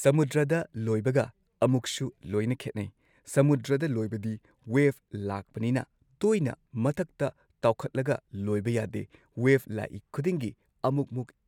ꯁꯃꯨꯗ꯭ꯔꯗ ꯂꯣꯏꯕꯒ ꯑꯃꯨꯛꯁꯨ ꯂꯣꯏꯅ ꯈꯦꯠꯅꯩ ꯁꯃꯨꯗ꯭ꯔꯗ ꯂꯣꯏꯕꯗꯤ ꯋꯦꯕ ꯂꯥꯛꯄꯅꯤꯅ ꯇꯣꯏꯅ ꯃꯊꯛꯇ ꯇꯥꯎꯈꯠꯂꯒ ꯂꯣꯢꯕ ꯌꯥꯗꯦ ꯋꯦꯕ ꯂꯥꯛꯏ ꯈꯨꯗꯤꯡꯒꯤ ꯑꯃꯨꯛꯃꯨꯛ